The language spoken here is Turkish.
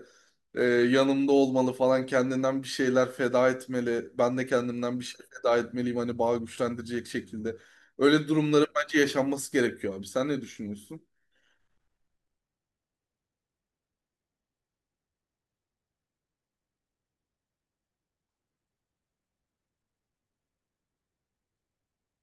e, yanımda olmalı falan kendinden bir şeyler feda etmeli. Ben de kendimden bir şey feda etmeliyim hani bağı güçlendirecek şekilde. Öyle durumların bence yaşanması gerekiyor abi. Sen ne düşünüyorsun?